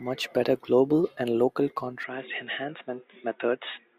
much better global and local contrast enhancement methods